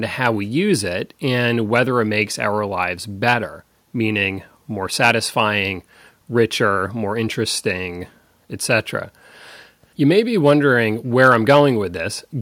to how we use it and whether it makes our lives better, meaning more satisfying, richer, more interesting, etc. You may be wondering where I'm going with this,